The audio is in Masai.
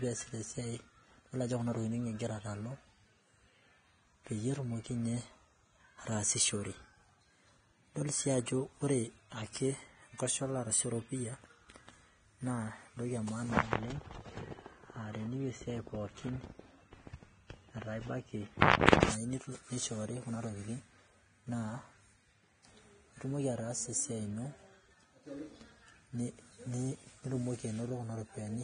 pee easita esiai idol ajo kuna tokitin egira atalu peyie etumoki ninye atasishore idol si ajo ore ake ekoshalai arashu eropia naa etoki emaana oleng, ah ore esiai pookin netaa ibaiki nishorii kuna tokitin naa itumoki ataasa esiai ino nitumoki ainoto kuna ropiyani